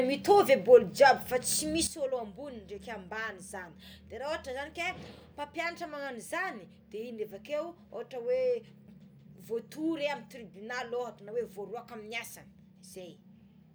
mitovy olojiaby fa tsy misy olo ambony dreky ambany zany de raha oatra zagny ke mpampianatra magnagno zagny de igny avakeo otra oé voatory amign'ny tribinaly oatra na voaroka amign'ny asagny zay.